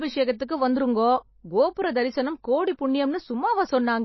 கும்பாபிஷேகத்துக்கு வந்துருங்கோ, கோபுர தரிசனம் கோடி புண்ணியம்ன்னு சும்மாவா சொன்னாங்க.